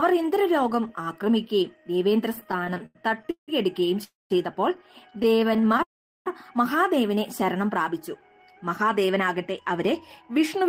അവർ ഇന്ദ്രരോഗം ആക്രമിക്കുകയും ദേവേന്ദ്ര സ്ഥാനം തട്ടിയെടുക്കുകയും ചെയ്തപ്പോൾ ദേവന്മാർ മഹാദേവനെ ശരണം പ്രാപിച്ചു മഹാദേവനാകട്ടെ അവരെ